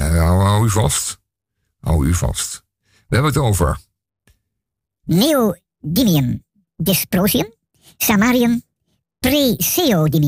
Hou, hou, u vast. Hou u vast. We hebben het over neodymium dysprosium, samarium preseodymium